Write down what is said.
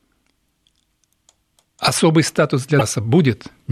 Особый статус для Донбасса будет?